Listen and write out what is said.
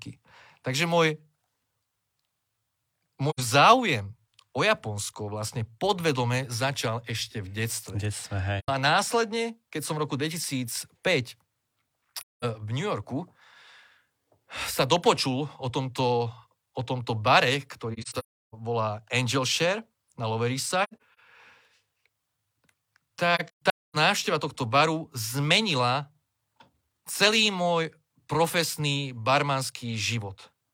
Takže môj, môj záujem o Japonsko vlastne podvedome začal ešte v detstve. detstve hej. No a následne, keď som v roku 2005 eh, v New Yorku sa dopočul o tomto, o tomto bare, ktorý sa volá Angel Share na Lower East Side, tak táto návšteva tohto baru zmenila celý môj profesný barmanský život.